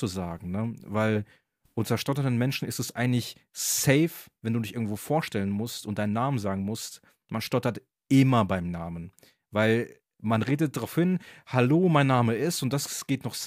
sagen, ne? Weil unter stotternden Menschen ist es eigentlich safe, wenn du dich irgendwo vorstellen musst und deinen Namen sagen musst. Man stottert immer beim Namen, weil man redet darauf hin, hallo, mein Name ist und das geht noch